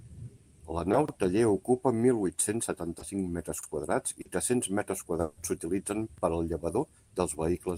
La nau-taller ocupa mil huit-cents setanta-cinc metres quadrats i tres-cents metres quadrats s'utilitzen per al llavador dels vehicles